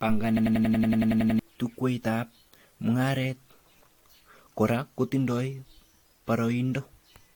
Banganetab chukwaitab mugaret kora kotindoi baraindo